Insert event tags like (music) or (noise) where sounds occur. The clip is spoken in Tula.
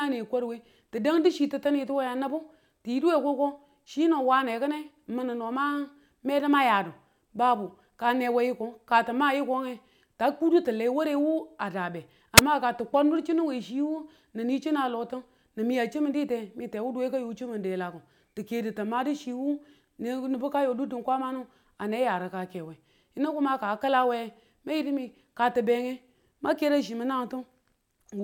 ane kwar we ti dangdu chi titinituwe nibu ti yiduwe ko- ko chi no n ane kine n min no mang medu mang yadu (unintelligible) ka anewi yiko ka ti ma yikonge ta kudu ti le ware wu a dabe (unintelligible) ka kau nur chinu we chi wu ni chinu a lotu nin miya chmin n temuduwe ka yo chmin delaku ti kedu ti madu chi wu ka yodu din kwamanu ahe ya rikake we yinu (unintelligible) ma yidu mi ka ti benge mang kera chimin nangitu. Wu